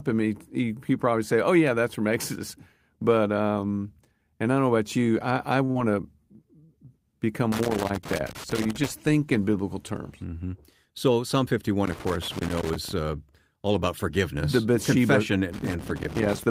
him, he, he, he'd probably say, oh, yeah, that's from Exodus. But, um, and I don't know about you, I, I want to become more like that. So you just think in biblical terms. Mm-hmm. So Psalm 51, of course, we know is uh, all about forgiveness, the Bathsheba, confession and, and forgiveness. Yes, yeah, the Bathsheba